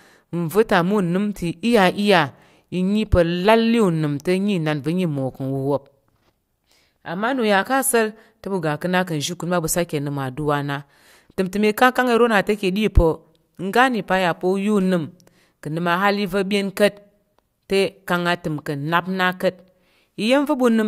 nva̱ ta ma unəm ta iya iya inyi pa là le unəm te nyi inana va̱ nyi mmawo ka̱ ɓu wop ama nuya ka̱sa̱l te ɓu ga ka̱ na ka̱ zhi ìkun te sake nnəm aduwa a na timtin ikan kang iro na to ka̱ɗi pa̱ ga ni pa̱ ya po ya unəm ka̱ nəm ma hali fe byen ka̱t te kang atəm kang nnap na ka̱t iya̱m va̱ ɓu nyi